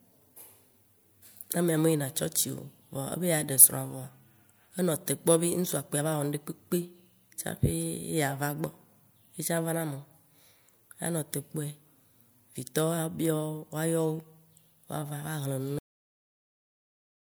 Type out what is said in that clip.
Ne amea me yina tsɔtsi o vɔ ebe ye aire srɔ̃a, anɔ te kpɔ be ŋtsua kpoe ava wɔ ŋɖekpekpe tsaƒe yeava egbɔ. Ye tsã vana me anɔ te kpɔe, vitɔwo abiɔ wo ayɔ wo, woava woaxle nu na